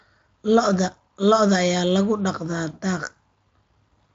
Lo'da lo'da ayaa lagu dhaqdaa daaq.